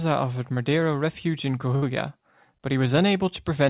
offered Madero refuge in Coahuila, but he was unable to prevent